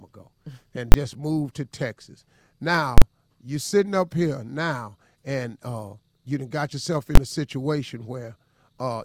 ago and just moved to Texas. Now, you're sitting up here now and uh, you done got yourself in a situation where uh,